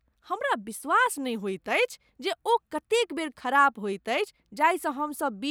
हमरा विश्वास नहि होइत अछि जे ओ कतेक बेर खराप होइत अछि, जाहि सँ हमसभ